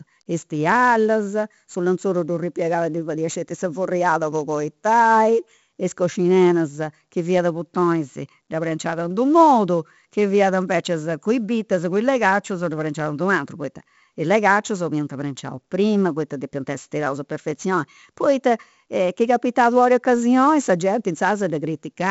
is tiallas, su lenzoru ddu ripiegat e ddi fadiat sceti sa furriada po acoitai, is coscineras chi fiat a butonis dda prenciat in d'u' modu, chi fiat invecias cun is bitas cun i' legacius, ddu prenciat in d'u' ateru poita i legacius 'oliant prenciaus prima poita depiant essi stiraus a perfezioni, poita chi capitat u' or'e ocasioni sa genti insaras dda criticat,